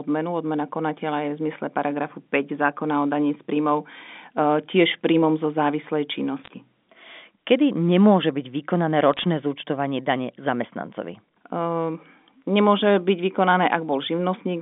odmenu, odmena konateľa je v zmysle paragrafu 5 zákona o daní z príjmov e, tiež príjmom zo závislej činnosti kedy nemôže byť vykonané ročné zúčtovanie dane zamestnancovi? Uh, nemôže byť vykonané, ak bol živnostník,